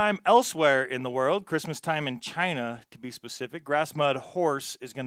elsewhere in the world, Christmas time in China to be specific. Grass Mud Horse is going